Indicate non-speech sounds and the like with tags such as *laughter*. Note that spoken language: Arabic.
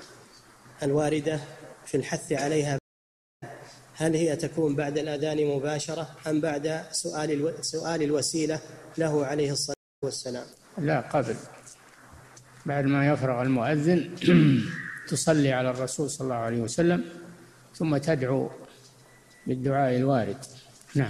الواردة في الحث عليها هل هي تكون بعد الأذان مباشرة أم بعد سؤال الو... سؤال الوسيلة له عليه الصلاة والسلام لا قبل بعد ما يفرغ المؤذن *clears throat* تصلي على الرسول صلى الله عليه وسلم ثم تدعو بالدعاء الوارد